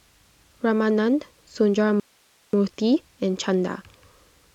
Ramanand Sundramoorthy and Chanda